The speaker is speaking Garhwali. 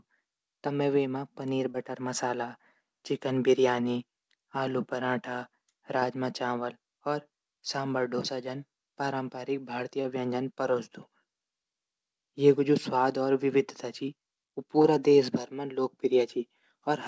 त मी वेमा पनीर बटर मसाला चिकन बिरियानी आलू पराठा राजमा चावल और सांभर डोसा जन पारम्परिक भारतीय व्यंजन परोस दू। एक जू स्वाद और विविधता च ऊ पूरा देश भर मा लोकप्रिय च।